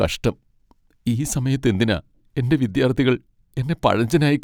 കഷ്ടം, ഈ സമയത്ത്, എന്തിനാ എന്റെ വിദ്യാർത്ഥികൾ എന്നെ പഴഞ്ചനായി